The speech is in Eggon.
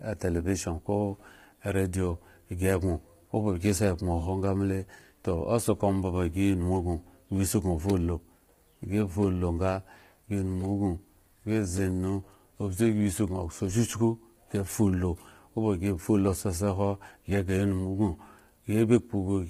television ko aradio gigno wo ba si sai gno hwo ga me le to osa oze ombo ba si enugno nwo skun falu si falo sa yi enegno gi zenu obza si skun dzu kyukyuku gi efaalo owo ba yi falu tsotse eduwo si gre ya numgno sa ma yi kpo su